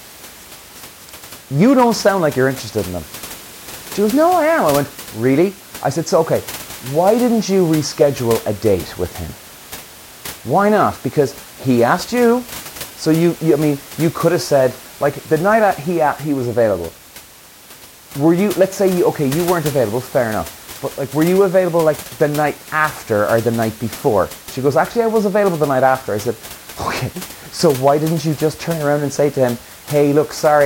you don't sound like you're interested in him. She goes, No, I am. I went, Really? I said, So, okay, why didn't you reschedule a date with him? Why not? Because he asked you, so you, you I mean, you could have said like the night that he at he was available. Were you? Let's say you okay, you weren't available. Fair enough. But like, were you available like the night after or the night before? She goes, actually, I was available the night after. I said, okay. So why didn't you just turn around and say to him, hey, look, sorry,